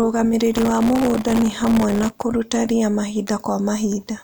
ũrũgamĩrĩri wa mũgunda nĩhamwe na kũruta ria mahinda kwa mahinda.